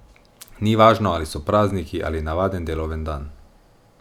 Ni važno ali so prazniki ali navaden deloven dan.